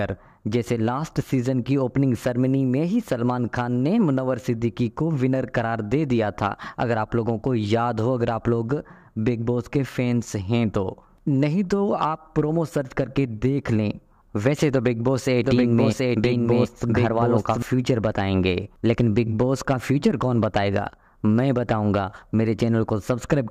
जैसे last season की opening ceremony में ही सलमान खान ने मुनवर सिद्दीकी को विनर करार दे दिया था अगर आप लोगों को याद हो अगर आप लोग बिग बॉस के फैंस हैं तो नहीं तो आप प्रोमो सर्च करके देख लें वैसे तो बिग बॉस 18 में बिग बॉस घर वालों का फ्यूचर बताएंगे लेकिन बिग बॉस का फ्यूचर कौन बताएगा मैं बताऊंगा मेरे चैनल को सब्सक्राइब